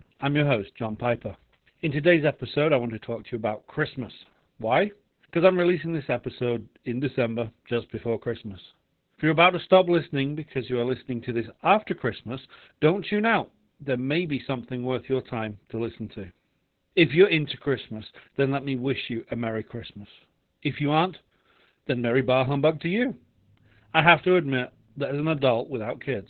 I'm your host, John Piper. In today's episode, I want to talk to you about Christmas. Why? Because I'm releasing this episode in December, just before Christmas. If you're about to stop listening because you are listening to this after Christmas, don't tune out. There may be something worth your time to listen to. If you're into Christmas, then let me wish you a Merry Christmas. If you aren't, then Merry Bar Humbug to you. I have to admit that as an adult without kids,